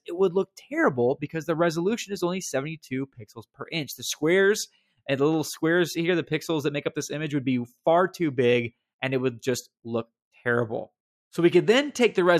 it would look terrible because the resolution is only 72 pixels per inch. The squares and uh, the little squares here, the pixels that make up this image would be far too big and it would just look terrible. So we could then take the